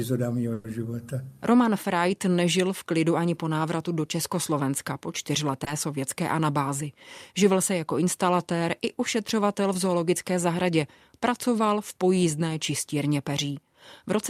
epizoda mého života. Roman Freit nežil v klidu ani po návratu do Československa po čtyřleté sovětské anabázi. Živil se jako instalatér i ušetřovatel v zoologické zahradě. Pracoval v pojízdné čistírně peří. V roce